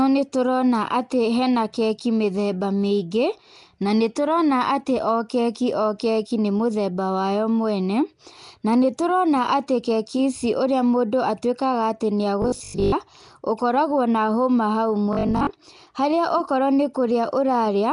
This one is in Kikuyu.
nĩtũrona atĩ hena keki mĩthemba mĩingĩ, na nĩ tũrona atĩ o keki o keki nĩ mũthemba wayo mwene. Na nĩtũrona atĩ keki ici ũrĩa mũndũ atuĩkaga atĩ nĩagũcirĩa, ũkoragwo na hũma hau mwena harĩa okorwo nĩ kũria ũrarĩa